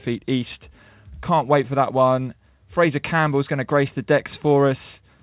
feet east. Can't wait for that one. Fraser Campbell's going to grace the decks for us.